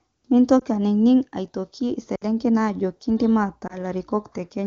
Mintoki anining aitoki iselengen ajo kidim ataa larikok te Kenya?